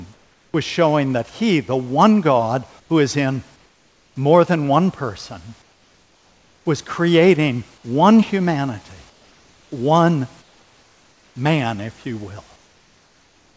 was showing that he, the one God who is in more than one person, was creating one humanity, one man, if you will,